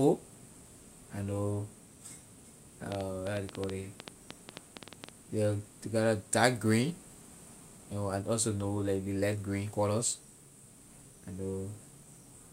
I know how you call ley we get dark green know I also know we green colors you know